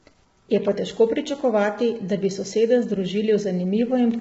Je pa težko pričakovati, da bi sosede združili v zanimivo in